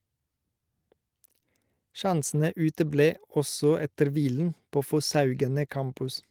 Sjansene uteble også etter hvilen på Fosshaugane Campus.